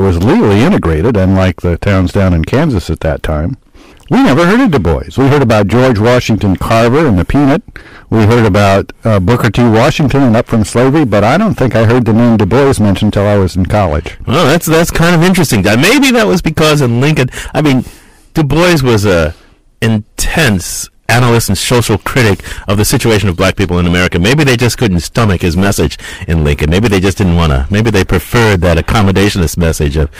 was legally integrated, unlike the towns down in Kansas at that time, we never heard of Du Bois. We heard about George Washington Carver and the Peanut. We heard about uh, Booker T. Washington and Up from Slavery, but I don't think I heard the name Du Bois mentioned until I was in college. Well, that's that's kind of interesting. Maybe that was because in Lincoln, I mean, Du Bois was a intense analyst and social critic of the situation of black people in America. Maybe they just couldn't stomach his message in Lincoln. Maybe they just didn't want to. Maybe they preferred that accommodationist message of